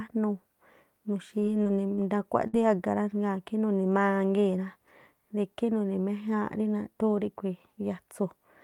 nuxíí nuni̱ ndakuáꞌdíín aga̱ rá, ngaa̱ ikhí má ini̱ mangii̱n rá, de ikhí nuni̱ méjáánꞌ rí nathúún yatsu̱